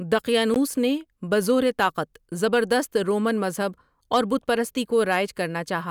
دقیانوس نے بزور طاقت زبردست رومن مذہب اور بت پرستی کو رائج کرنا چاہا